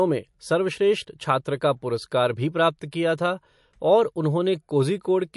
में सर्वश्रेष्ठ छात्र का पुरस्कार भी प्राप्त किया था और उन्होंने कोझिकोड